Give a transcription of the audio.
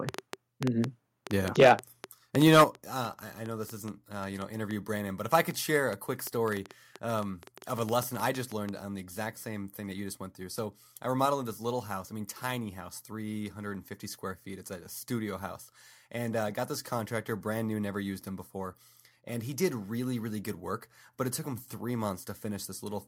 Mm-hmm. Yeah. Yeah. And you know, uh, I, I know this isn't uh, you know interview Brandon, but if I could share a quick story, um, of a lesson I just learned on the exact same thing that you just went through. So I remodeled this little house, I mean, tiny house, 350 square feet. It's a studio house. And I uh, got this contractor, brand new, never used him before. And he did really, really good work, but it took him three months to finish this little